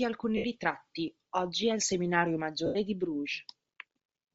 alcuni ritratti, oggi al Seminario maggiore di Bruges.